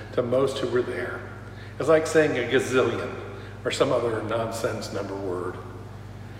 to most who were there. It's like saying a gazillion or some other nonsense number word.